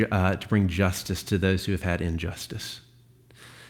uh, to bring justice to those who have had injustice.